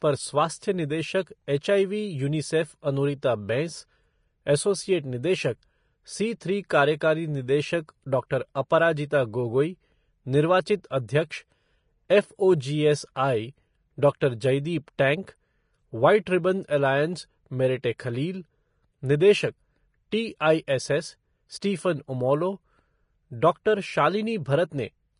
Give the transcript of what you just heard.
पर स्वास्थ्य निदेशक HIV UNICEF Anurita Bains, associate निदेशक, सी थ्री कार्यकारी निदेशक डॉक्टर अपराजिता गोगोई, निर्वाचित अध्यक्ष, FOGSI, doctor. Jaydeep Tank, White Ribbon Alliance Merete Khalil, निदेशक, TISS, Stephen Omolo, doctor. Shalini Bharat ने